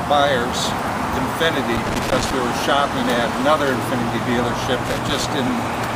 Myers Infiniti because we were shopping at another Infiniti dealership that just didn't